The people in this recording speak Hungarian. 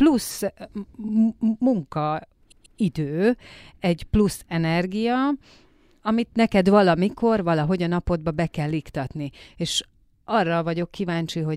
plusz munka idő, egy plusz energia, amit neked valamikor, valahogy a napodba be kell iktatni. És arra vagyok kíváncsi, hogy